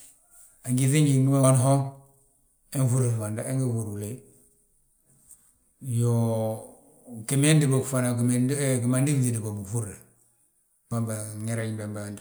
a gyíŧi njiŋne: ŋoon ho, he nfúri gimanda he nge fúri uléey. Iyoo, gimendi bógi, fana gimandi gitidi gi bég ginfúrre, gima binŋereñ bembe